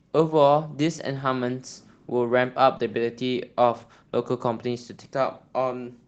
overall these will ramp up the ability of local companies to take on